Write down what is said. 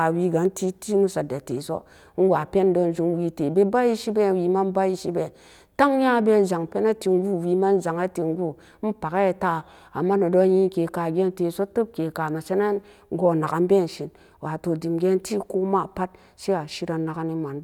ka wee ga tee to'unoksa da tee soo e wa pendon jum wee tee bee bat isi been wee ma baat isi bee tan ya'a bee jang penee tim gu wee man jan'g penee tim gu e pakee ta'a amma nedon yee kee ka ga'an tee soo tep kee ka go'an naken been seen wa too dem ga'n tee ko ma pat sai a seren e man